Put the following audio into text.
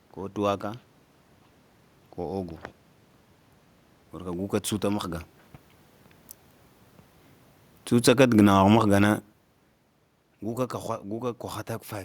ko tuwaka koogo, warka ka guga tsuta muhga tsukaka gnawaha muhgana guga, guga kuhalakfaya